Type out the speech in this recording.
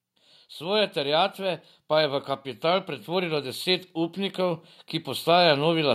Svoje terjatve pa je v kapital pretvorilo deset upnikov, ki postajajo novi